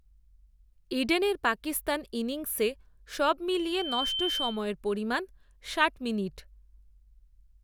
ইডেনের পাকিস্তান ইনিংসে সবমিলিয়ে নষ্ট সময়ের পরিমাণ, ষাট, মিনিট